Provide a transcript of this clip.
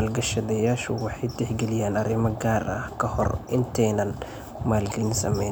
Maalgashadayaashu waxay tixgeliyaan arrimo gaar ah ka hor intaanay maalgelin sameynin.